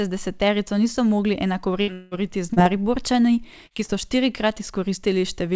se z deseterico niso mogli enakovredno boriti z Mariborčani, ki so štirikrat izkoristili